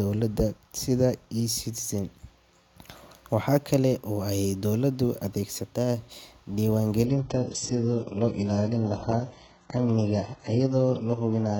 dowladda sida eCitizen. Waxaa kale oo ay dowladda u adeegsataa diiwaangelintan sidii loo ilaalin lahaa amniga, iyadoo la hubinayo